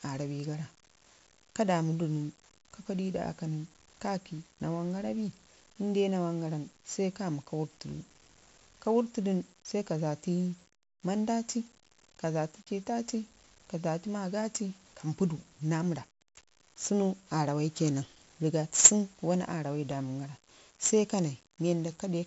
aarrawai dara ka damudu nən ka paa du ii aɗa akka nən kakə naawangara bii inde naawangara nən bai kami ka wərr tudu sai ka zati mandaci, ka zati ciita ci, ka zati magaci kanpudu naa mərrak sunu aarrawai kenan rigatu sunu wanna aarrawai damangara sai kanai mii wanda kaden